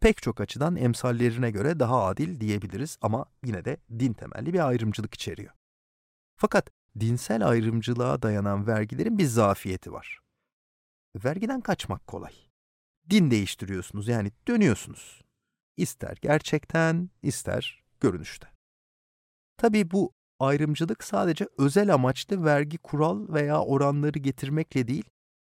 Pek çok açıdan emsallerine göre daha adil diyebiliriz ama yine de din temelli bir ayrımcılık içeriyor. Fakat dinsel ayrımcılığa dayanan vergilerin bir zafiyeti var. Vergiden kaçmak kolay. Din değiştiriyorsunuz yani dönüyorsunuz. İster gerçekten, ister görünüşte. Tabii bu ayrımcılık sadece özel amaçlı vergi kural veya oranları getirmekle değil,